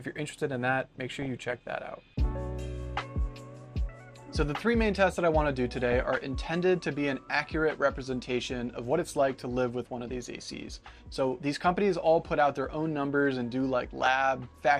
you're interested in that, make sure you check that out. So the three main tests that I wanna to do today are intended to be an accurate representation of what it's like to live with one of these ACs. So these companies all put out their own numbers and do like lab,